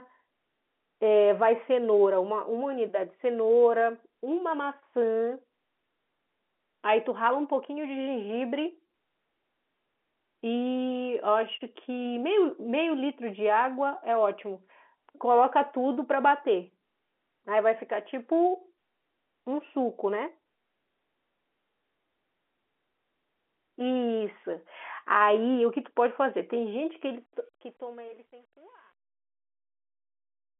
é, vai cenoura, uma, uma unidade de cenoura, uma maçã, aí tu rala um pouquinho de gengibre e eu acho que meio, meio litro de água é ótimo. Coloca tudo pra bater. Aí vai ficar tipo um suco, né? Isso. Aí, o que tu pode fazer? Tem gente que, ele, to- que toma ele sem coar, mas